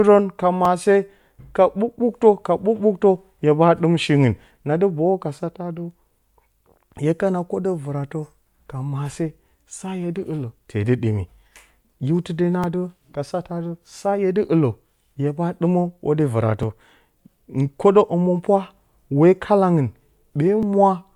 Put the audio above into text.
ɨltɨrǝn ka maase. Ka ɓuk-ɓuktǝ ka ɓuk-ɓuktǝ hye ɓa ɗɨm shingɨn. Na dɨ boyu ka satǝ atɨ. hye kana kwoɗǝ vɨratǝ ka maase, sa hye dɨ ɨllǝ, tee dɨ ɗɨmi. Hiwtɨ de nǝ atɨ, ka satǝ atɨ, sa hye ɨ ɨllǝ, hye ɓa ɗɨmǝ hwoɗyi vɨratǝ. Kwoɗǝ hǝmɨnpwa, wekalangɨn. Ɓe mwa